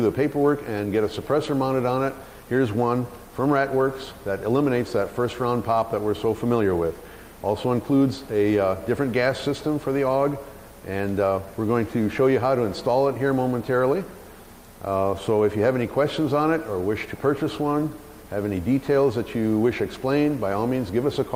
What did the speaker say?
the paperwork and get a suppressor mounted on it, here's one from Ratworx that eliminates that first round pop that we're so familiar with. Also includes a uh, different gas system for the AUG, and uh, we're going to show you how to install it here momentarily. Uh, so if you have any questions on it or wish to purchase one, have any details that you wish explained, by all means give us a